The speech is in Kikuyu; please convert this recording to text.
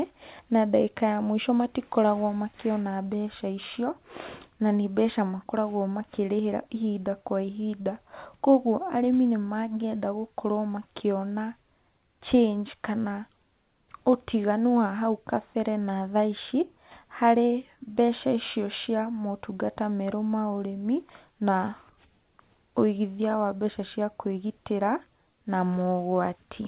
na dakĩka ya mwĩsho matikoragwo makĩona mbeca icio. na nĩ mbeca makoragwo makĩrĩhĩra ihinda kwa ihinda, kwogwo arĩmi nĩmangĩenda gũkorwo makĩona change kana ũtiganu wa hau kabere na tha ici harĩ mbeca icio cia matũngata merũ ma ũrĩmi na ũigithia wa mbeca cia kwĩgitĩra na maũgwatĩ